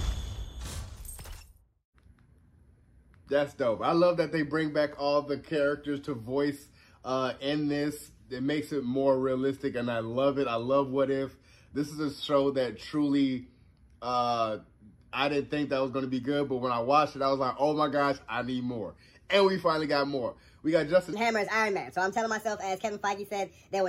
That's dope. I love that they bring back all the characters to voice uh, in this. It makes it more realistic, and I love it. I love What If. This is a show that truly uh, I didn't think that was going to be good, but when I watched it, I was like, oh my gosh, I need more. And we finally got more. We got Justin Hammer as Iron Man. So I'm telling myself, as Kevin Feige said, they will